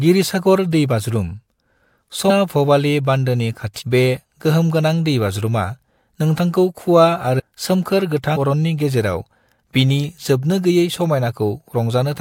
गिरिसागर दैबाज्रुम: समायना भवाली बानदोनि खाथियाव बे गोहोमगोनां दैबाज्रुमा नौथांखौ खुवा आरो सोमखोर गोथां अरननि गेजेराव बिनि जोबनो गैयै समायनाखौ रंजानो